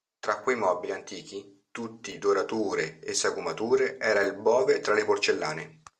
Tra quei mobili antichi, tutti dorature e sagomature era il bove tra le porcellane.